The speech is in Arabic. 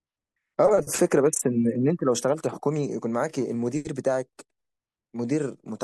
اه الفكره بس ان ان انت لو اشتغلت حكومي يكون معاك المدير بتاعك مدير